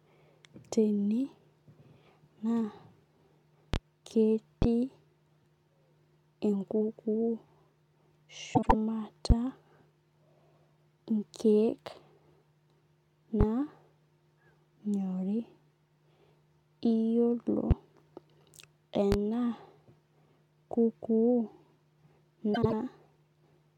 tene naa ketii enkuku shumata inkeek naanyorii iyilo enaa kukuu naa